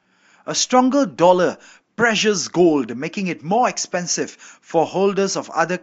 a stronger dollar pressures gold making it more expensive for holders of other